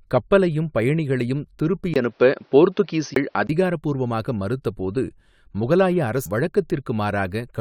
கப்பலையும் பயணிகளையும் திருப்பி அனுப்ப போர்த்துகீஸியர்கள் அதிகாரப்பூர்வமாக மறுத்தபோது, முகலாய வழக்கத்திற்கு மாறாக